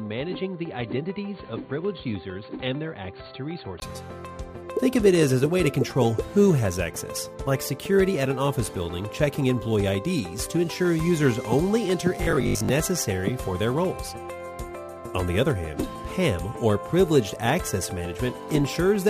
managing the identities of privileged users and their access to resources. Think of it as, as a way to control who has access, like security at an office building checking employee IDs to ensure users only enter areas necessary for their roles. On the other hand, PAM, or Privileged Access Management, ensures